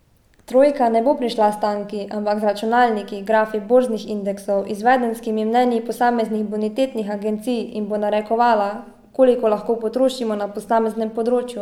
Trojka ne bo prišla s tanki, ampak z računalniki, grafi borznih indeksov, izvedenskimi mnenji posameznih bonitetnih agencij in bo narekovala, koliko lahko potrošimo na posameznem področju,